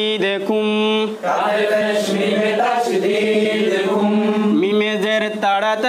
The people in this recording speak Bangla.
কুম মিমে জের তাড়াতাড়ি